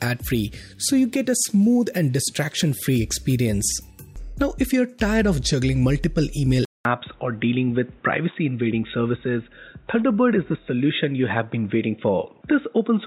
ad free, so you get a smooth and distraction free experience. Now, if you're tired of juggling multiple email apps or dealing with privacy invading services, Thunderbird is the solution you have been waiting for. This open